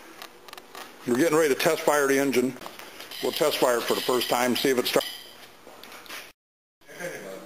You're getting ready to test fire the engine. we'll test fire it for the first time, see if it starts